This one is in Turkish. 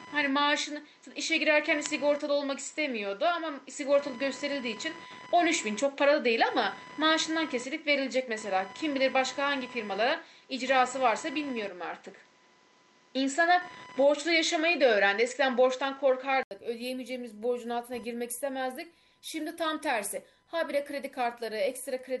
hani maaşını zaten işe girerken sigortalı olmak istemiyordu ama sigortalı gösterildiği için 13 bin çok paralı değil ama maaşından kesilip verilecek mesela. Kim bilir başka hangi firmalara icrası varsa bilmiyorum artık. İnsanlar borçlu yaşamayı da öğrendi. Eskiden borçtan korkardık. Ödeyemeyeceğimiz borcun altına girmek istemezdik. Şimdi tam tersi. Habire kredi kartları, ekstra